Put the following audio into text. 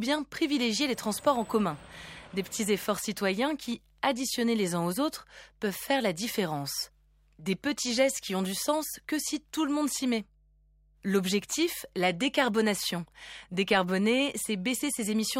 bien privilégier les transports en commun. Des petits efforts citoyens qui, additionnés les uns aux autres, peuvent faire la différence. Des petits gestes qui ont du sens que si tout le monde s'y met. L'objectif, la décarbonation. Décarboner, c'est baisser ses émissions